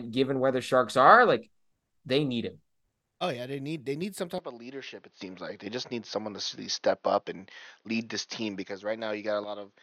given where the Sharks are, like they need him. Oh yeah, they need they need some type of leadership. It seems like they just need someone to step up and lead this team because right now you got a lot of